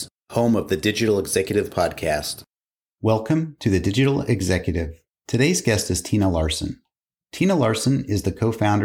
home of the Digital Executive Podcast. Welcome to the Digital Executive. Today's guest is Tina Larsson. Tina Larsson is the co founder